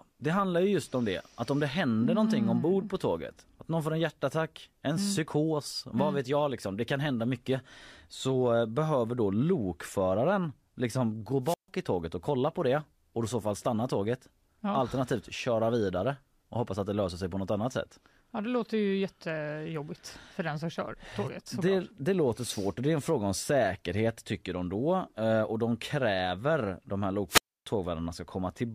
det handlar ju just om det. Att om det händer mm. någonting ombord på tåget, att någon får en hjärtattack, en mm. psykos, vad mm. vet jag liksom, det kan hända mycket. Så eh, behöver då lokföraren liksom gå bak i tåget och kolla på det och i så fall stanna tåget. Ja. Alternativt köra vidare och hoppas att det löser sig på något annat sätt. Ja, det låter ju jättejobbigt för den som kör tåget. Det, det, låter svårt och det är en fråga om säkerhet tycker de då. Eh, och de kräver, de här lokförarna, tågvärdarna ska komma